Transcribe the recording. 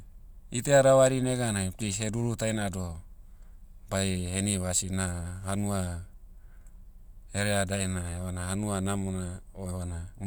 itaia davari neganai please heduru taina doh, bae heni vasi na, hanua, hereadaena evana hanua namona, o evana,